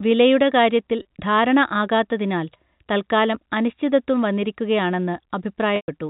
വിലയുടെ കാര്യത്തിൽ ധാരണ ആകാത്തതിനാൽ തൽക്കാലം അനിശ്ചിതത്വം വന്നിരിക്കുകയാണെന്ന് അഭിപ്രായപ്പെട്ടു